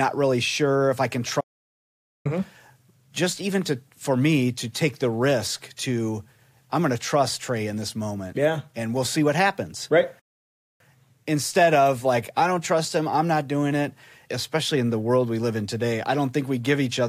not really sure if I can trust Mm-hmm. Just even to for me to take the risk to I'm going to trust Trey in this moment. Yeah. And we'll see what happens. Right. Instead of like I don't trust him, I'm not doing it, especially in the world we live in today. I don't think we give each